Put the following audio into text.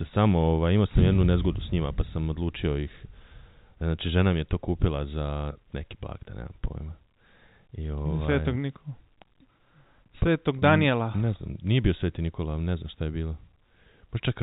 samo ovaj, imao sam jednu nezgodu s njima, pa sam odlučio ih... Znači, žena mi je to kupila za neki da nemam pojma. I ovaj... svetog Nikola. Pa, svetog Daniela. Ne, znam, nije bio Sveti Nikola, ne znam šta je bilo. Možda čak